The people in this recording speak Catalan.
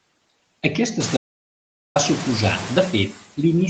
Aquest va suposar, de fet, l'inici